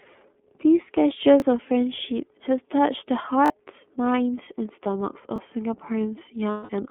these gestures of friendship has touched the hearts minds and stomachs of Singaporeans young and